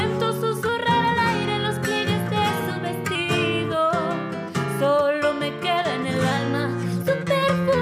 Siento su